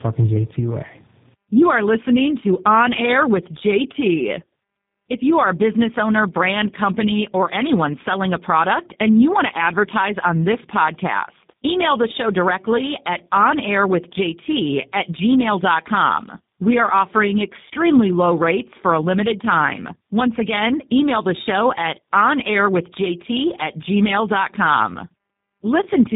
jt way you are listening to on air with jt if you are a business owner, brand, company, or anyone selling a product and you want to advertise on this podcast, email the show directly at onairwithjt at gmail.com. We are offering extremely low rates for a limited time. Once again, email the show at onairwithjt at gmail.com. Listen to